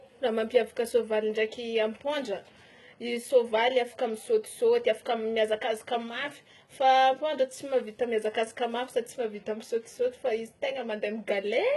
Raha mampiavaka soavaly ndraiky ampôndra: i soavaly afaka misôtisôty afaka mihazakazaka mafy fa ampoandra tsy mahavita mihazakazaka sady tsy mahavita misôtisôty fa izy tegna mandeha migalesy.